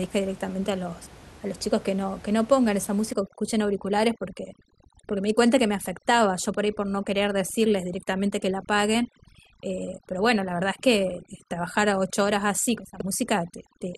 dije directamente a los, a los chicos que no, que no pongan esa música o que escuchen auriculares porque, porque me di cuenta que me afectaba, yo por ahí por no querer decirles directamente que la apaguen, eh, pero bueno, la verdad es que eh, trabajar a ocho horas así, con esa música, te, te-